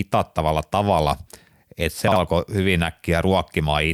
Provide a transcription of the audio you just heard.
mitattavalla tavalla, että se alkoi hyvin äkkiä ruokkimaan